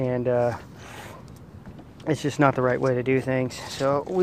And uh, it's just not the right way to do things. So we